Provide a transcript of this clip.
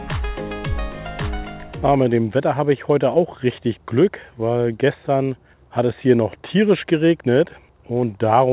Aber mit dem Wetter habe ich heute auch richtig Glück, weil gestern hat es hier noch tierisch geregnet und darum